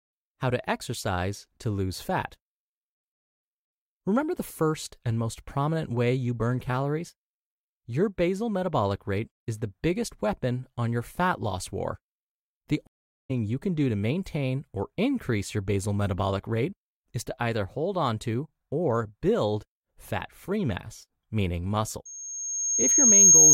How to exercise to lose fat. Remember the first and most prominent way you burn calories? Your basal metabolic rate is the biggest weapon on your fat loss war. The thing you can do to maintain or increase your basal metabolic rate is to either hold on to or build fat free mass, meaning muscle. If your main goal